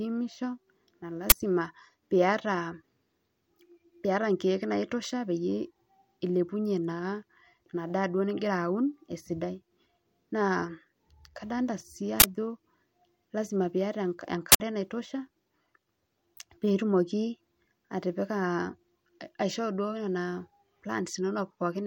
apimisho naa lasima piiyata inkiek naitosha esidai naa kadolita sii ajo lasima piiyata enkare naisho piitosha